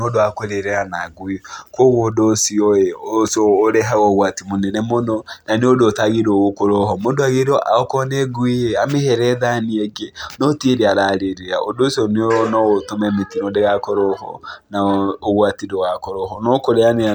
ũndũ wa kũrĩrĩra na ngui. Kũguo ũndũ ũcio ĩĩ, ũrehaga ũgwati mũnene mũno. Na nĩ ũndũ ũtagĩrĩirwo gũkorwo ho. Mũndũ agĩrĩirwo okorwo nĩ ngui ĩĩ, amĩhere thani ĩngĩ, no ti ĩrĩa ararĩrĩra. Ũndũ ũcio no ũtũme mĩtino ndĩgakorwo ho na ũgwati ndũgakorwo ho. No kũrĩanĩra